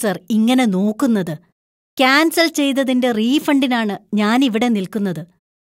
Sir ഇങ്ങനെ നോക്കുന്നത്? Cancel‍ ചെയ്തതിന്‍റെ റീഫണ്ടിനാണ് ഞാന്‍ ഇവിടെ നിൽക്കുന്നത്,